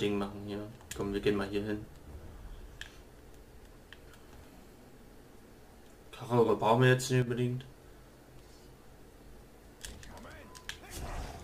Ding machen hier. Komm, wir gehen mal hier hin. Karore brauchen wir jetzt nicht unbedingt.